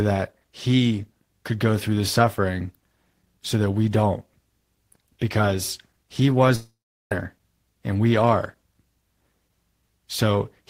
that he could go through the suffering so that we don't. Because he wasn't sinner and we are. So